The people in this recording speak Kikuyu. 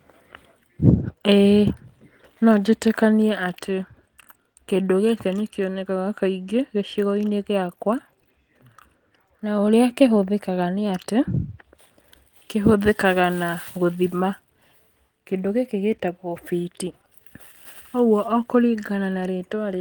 ĩĩ, nonjĩtĩkanie atĩ, kĩndũ gĩkĩ nĩkĩonekaga kaingĩ gĩcigo-inĩ gĩakwa, na ũrĩa kĩhũthĩkaga nĩ atĩ, kĩhũthĩkaga na gũthima, kĩndũ gĩkĩ gĩtagwo biti, ũguo o kũringana na rĩtwa